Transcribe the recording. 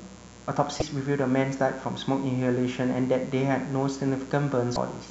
autopsies revealed the men died from smoke inhalation and that they had no significant burns bodies